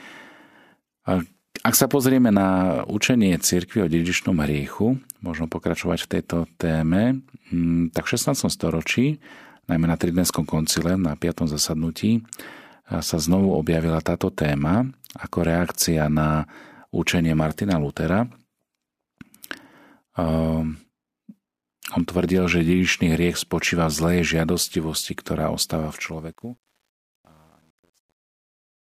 Ak sa pozrieme na učenie cirkvi o dedičnom hriechu, možno pokračovať v tejto téme, mm, tak v 16. storočí, najmä na Tridneskom koncile, na 5. zasadnutí, eh, sa znovu objavila táto téma ako reakcia na učenie Martina Lutera. Eh, on tvrdil, že dedičný hriech spočíva v zlej žiadostivosti, ktorá ostáva v človeku, a ani krstom nezaniká,